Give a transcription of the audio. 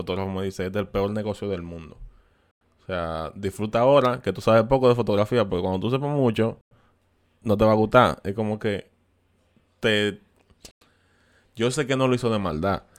fotógrafo me dice, es del peor negocio del mundo. O sea, disfruta ahora que tú sabes poco de fotografía, porque cuando tú sepas mucho, no te va a gustar. Es como que te... Yo sé que no lo hizo de maldad.